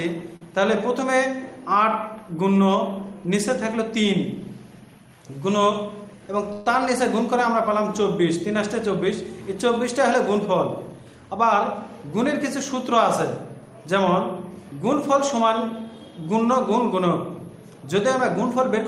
তাহলে প্রথমে আট গুণ্য নিচে থাকলো তিন গুণ এবং তার নিচে গুণ করে আমরা পেলাম চব্বিশ তিন আসতে চব্বিশ এই চব্বিশটা হলো গুণফল আবার গুণের কিছু সূত্র আছে যেমন গুণফল সমান গুণ্য গুণ গুণক যদি আমরা গুণফল বের